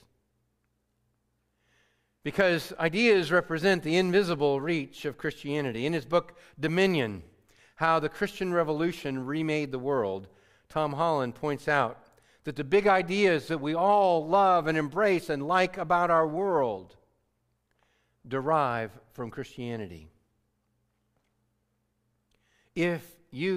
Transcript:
Because ideas represent the invisible reach of Christianity. In his book, Dominion, how the Christian Revolution remade the world, Tom Holland points out that the big ideas that we all love and embrace and like about our world derive from Christianity. If you